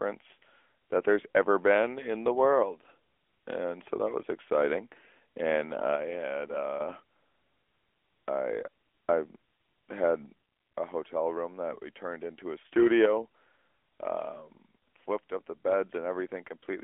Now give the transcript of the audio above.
conference that there's ever been in the world, and so that was exciting. And I had uh, I I had a hotel room that we turned into a studio. Um, flipped up the beds and everything, completely